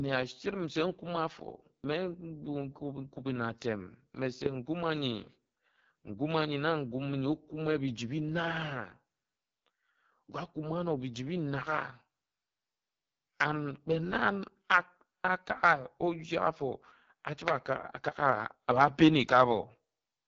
ashirim se nkuma afo mme nkumi nna atem mme se nkúm ányi nkúm ányi na nkum n̄yi ekume biji îbe ina nga akum-a-ano biji îbe inak a and kpe na eka ga oji afo achiba akak ga aba penny ka ábo